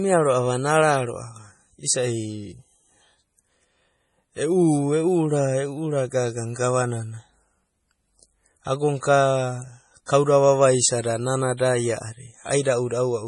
amia roa’va a’anana ara roa’va isai e’u, e’u ura gaga na gava nana ago naka kau da vava isa da na da ia adi aida’u aua’u